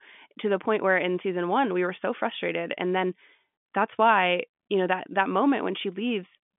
to the point where in season one, we were so frustrated. And then that's why, you know, that, that moment when she leaves,